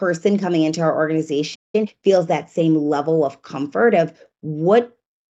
person coming into our organization feels that same level of comfort of what